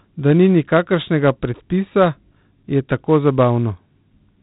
da ni nikakršnega predpisa, je tako zabavno.